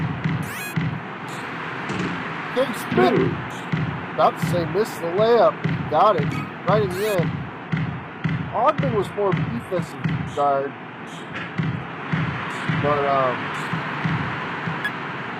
Big spin. About to say missed the layup. Got it. Right in the end. Augmon was more of a defensive guard. But, um,